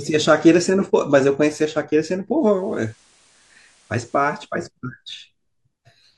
a Shakira sendo, po- mas eu conheci a Shakira sendo povão, ué. Faz parte, faz parte.